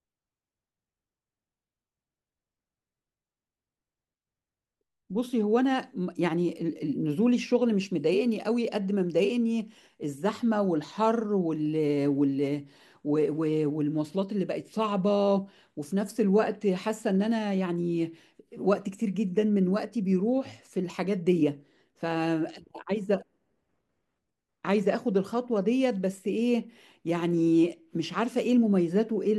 بصي هو انا م- يعني ال- ال- نزول الشغل مش مضايقني قوي قد ما مضايقني الزحمه والحر وال وال و- و- والمواصلات اللي بقت صعبه وفي نفس الوقت حاسه ان انا يعني وقت كتير جدا من وقتي بيروح في الحاجات دي مم. فعايزه عايزة اخد الخطوة ديت بس ايه يعني مش عارفة ايه المميزات وايه